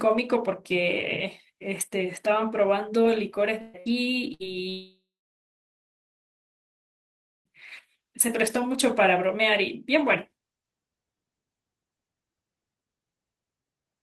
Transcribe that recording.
cómico porque este, estaban probando licores de aquí y se prestó mucho para bromear y bien bueno.